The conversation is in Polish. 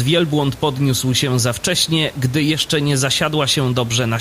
wielbłąd podniósł się za wcześnie, gdy jeszcze nie zasiadła się dobrze na